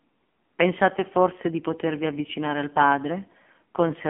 Pensate forse di potervi avvicinare al Padre